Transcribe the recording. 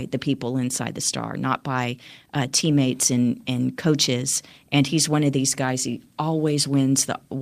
the people inside the star, not by uh, teammates and, and coaches. And he's one of these guys. He always wins the one